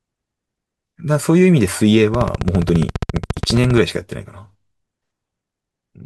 だそういう意味で水泳はもう本当に1年ぐらいしかやってないかな。